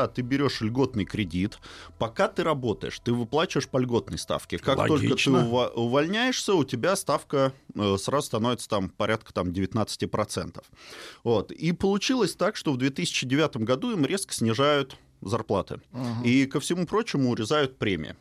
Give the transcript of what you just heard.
ты берешь льготный кредит, пока ты работаешь, ты выплачиваешь по льготной ставке. Как Логично. только ты ув... увольняешься, у тебя ставка э, сразу становится там порядка там 19%. Вот. И получилось так, что в 2009 году им резко снижают зарплаты. Угу. И ко всему прочему урезают премии.